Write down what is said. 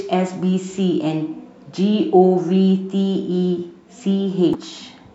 S B C and G O V T E C H